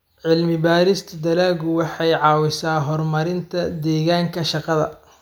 Cilmi-baarista dalaggu waxay caawisaa horumarinta deegaanka shaqada.